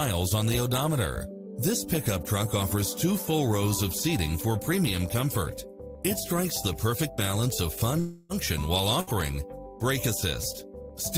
miles on the odometer, this pickup truck offers two full rows of seating for premium comfort. It strikes the perfect balance of fun function while offering brake assist,